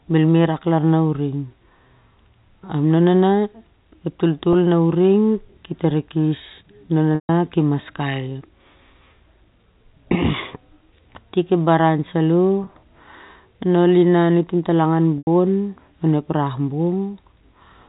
bel mi rak lan na uring. Man newna ep totol na uring ki tarikis tik ep barhan na ol inan it timtalong an bon on ep rar bong